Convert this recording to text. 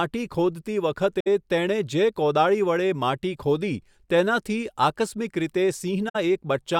માટી ખોદતી વખતે, તેણે જે કોદાળી વડે માટી ખોદી તેનાથી આકસ્મિક રીતે સિંહના એક બચ્ચાનું